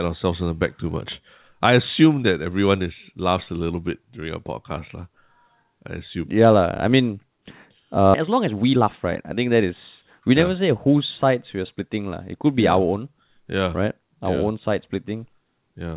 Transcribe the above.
ourselves on the back too much. I assume that everyone is laughs a little bit during our podcast, lah. I assume. Yeah, lah. I mean, uh, as long as we laugh, right? I think that is. We yeah. never say whose sides we are splitting, lah. It could be our own. Yeah. Right. Our yeah. own side splitting. Yeah.